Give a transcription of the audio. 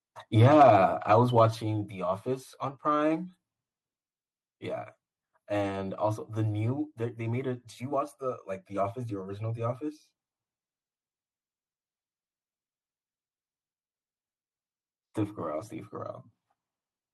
Yeah, I was watching The Office on Prime. Yeah. And also the new they, they made a do you watch the like The Office, the original The Office? Steve Carell, Steve Carell.